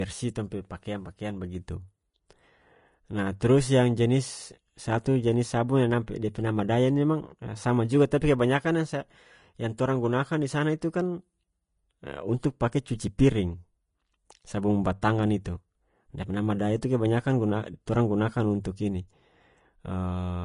bersih tong pe pakeang pakeang begitu nah trus yang jenis satu jenis sabong yang dia pe nama daya ini memang sama juga tapi kebanyakan yang torang gunakan di sana itu kan untuk pake cuci piring sabong batangan itu dia pe nama daya itu kebanyakan guna-torang gunakan untuk ini